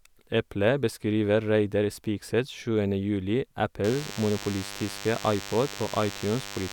eple» beskriver Reidar Spigseth 7. juli Apples monopolistiske iPod- og iTunes-politikk.